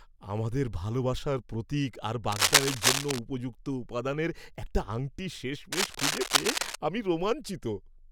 আমাদের ভালোবাসার প্রতীক আর বাগদানের জন্য উপযুক্ত উপাদানের একটা আংটি শেষমেশ খুঁজে পেয়ে আমি রোমাঞ্চিত।